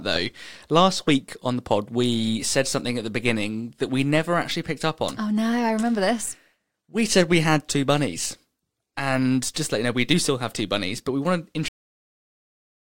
though, last week on the pod, we said something at the beginning that we never actually picked up on. Oh, no, I remember this. We said we had two bunnies. And just let you know, we do still have two bunnies, but we want to